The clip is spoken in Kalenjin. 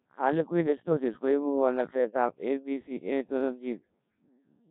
Harlequin ichthyosis koibu walaksetap ABCA12 gene.